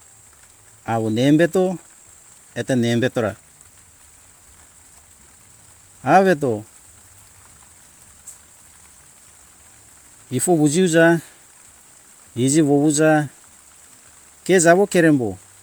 awo bembeto eto ne embo tora aweto ifo wo fuza iji wo wuza ke jawo kerembo